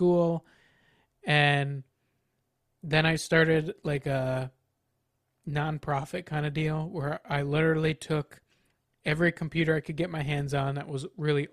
school, and then I started like a nonprofit kind of deal where I literally took every computer I could get my hands on that was really